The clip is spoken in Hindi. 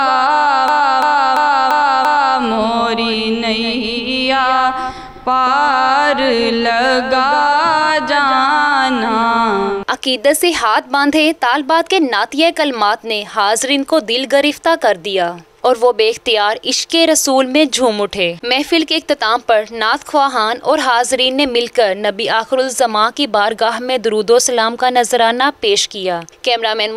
मोरी नैया पार लगा जाना अकीदत से हाथ बांधे तालबात के नातिया कलमात ने हाजरीन को दिल गिरफ्तार कर दिया और वो बेख्तियार इश्क रसूल में झूम उठे महफिल के अख्ताम पर नात ख्वाहान और हाजरीन ने मिलकर नबी आखरुलजमा की बारगाह में सलाम का नजराना पेश किया कैमरा मैन